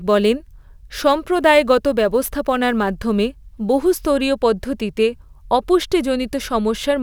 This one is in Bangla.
বলেন, সম্প্রদায়গত ব্যবস্থাপনার মাধ্যমে, বহুস্তরীয় পদ্ধতিতে, অপুষ্টিজনিত সমস্যার